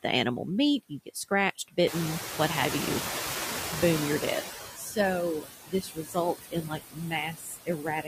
the animal meat, you get scratched, bitten, what have you. Boom, you're dead. So, this results in like mass